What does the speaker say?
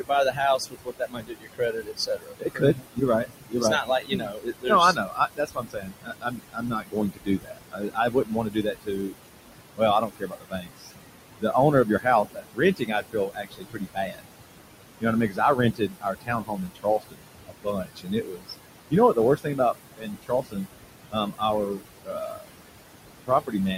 to buy the house with what that might do to your credit, et cetera. It credit. could. You're right. Yeah. You're right. It's not like you mm-hmm. know. It, no, I know. I, that's what I'm saying. I, am I'm, I'm not going to do that. I, I wouldn't want to do that to. Well, I don't care about the banks. The owner of your house uh, renting, I'd feel actually pretty bad. You know what I mean? Because I rented our townhome in Charleston a bunch, and it was. You know what the worst thing about in Charleston, um, our uh, property